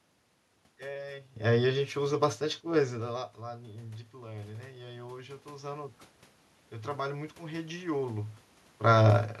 É, aí a gente usa bastante coisa lá, lá em Deep Learning, né? E aí hoje eu estou usando, eu trabalho muito com rede de YOLO para